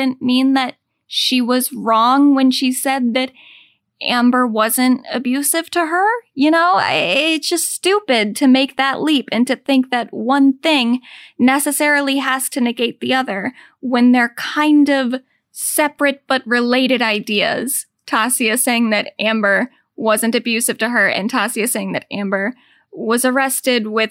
mean that she was wrong when she said that Amber wasn't abusive to her. You know, it's just stupid to make that leap and to think that one thing necessarily has to negate the other when they're kind of separate but related ideas. Tasya saying that Amber wasn't abusive to her, and Tasya saying that Amber was arrested with